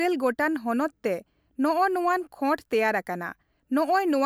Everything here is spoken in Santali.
ᱤᱨᱟᱹᱞ ᱜᱚᱴᱟᱝ ᱦᱚᱱᱚᱛ ᱛᱮ ᱱᱚᱜ ᱚᱭᱟᱱ ᱠᱷᱚᱸᱰ ᱛᱮᱭᱟᱨ ᱟᱠᱟᱱᱟ᱾ ᱱᱚᱜ ᱚᱭ ᱱᱚᱣᱟ